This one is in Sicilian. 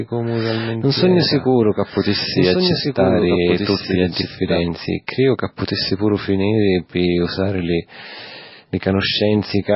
comu realmenti era. Nun sugnu sicuru ca putissi accittari tutti li diffirenzi, criju ca putissi puru finiri pi usari li canuscenzi chi